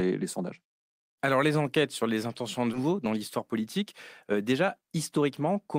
les, sondages. Alors les enquêtes sur les intentions de nouveau dans l'histoire politique. Euh, déjà, historiquement,